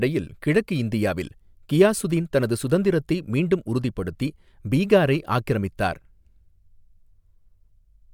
கிழக்கு இந்தியாவில், கியாசுதீன் தனது சுதந்திரத்தை மீண்டும் உறுதிப்படுத்தி பீகாரை ஆக்கிரமித்தார்.